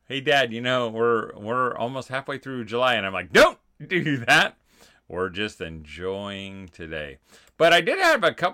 "Hey, Dad, you know we're we're almost halfway through July," and I'm like, "Don't do that. We're just enjoying today. But I did have a